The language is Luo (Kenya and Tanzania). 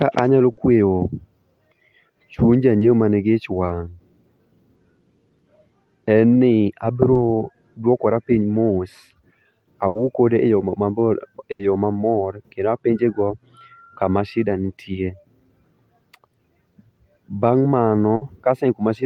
anyalo kweyo chuny janyiewo man gi ich wang'. En ni abiro duokora piny mos. Awuo kode e yo mamor kendo apenje go kama shida nitie. Bang' mano kaseng'e kama shida